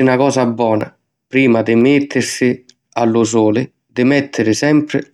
na cosa bona, prima di mìttirisi a lu suli, di mèttiri sempri